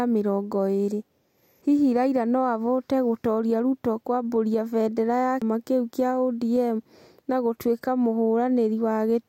na mĩrongo ĩĩrĩ : Hihi Raira no avote gũtooria Ruto kuambaria vendera ya kĩama kĩu kia ODM na gutuĩka mũvũranĩri